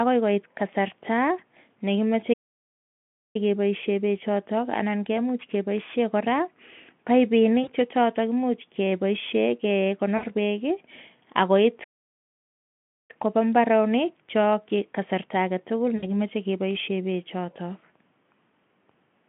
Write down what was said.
agoi koit kasrta nekimachei keboishe . imuch keboishe kora paipinik agekonor koba imbarenik agoi koit kasrta nekimachei keboishe bechotok